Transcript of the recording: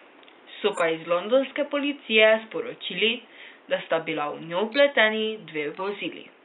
So pa iz londonske policije sporočili, da sta bila v njo vpleteni dve vozili.